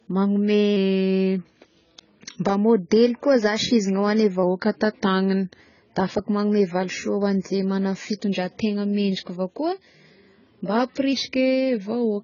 magnome mba môdely koa zashy izy hoan'ny vahoaka tantagniny da afaka magnome valisoa hoan'ze magna fitondrategna mendrika avao koa mba hampirisiky e vahoaka.